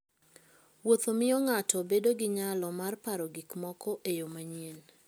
Wuotho miyo ng'ato bedo gi nyalo mar paro gik moko e yo manyien.